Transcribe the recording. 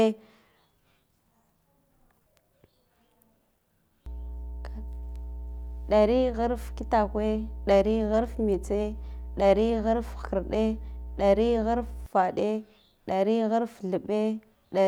ɗarigharfkhikhirɗe, ɗaregharfufaɗe, ɗarihgharftheɓɓ,